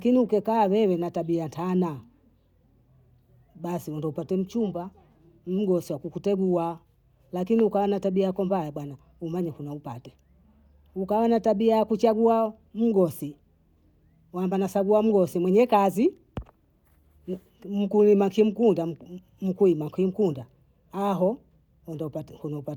lakini ukikaa wewe na tabia tana, basi ndo upate mchumba, mgosi wa kukutegua, lakini ukawa na tabia yako mbaya bana, umanye kuna upate, ukawa na tabia ya kuchagua mgosi, wamba nasagua mgosi mwenye kazi, mkulima kimkunda, mkuima kimkunda aho nenda upate konu upate